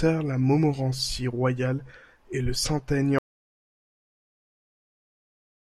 concerne la Montmorency royale et de Saint-Aignan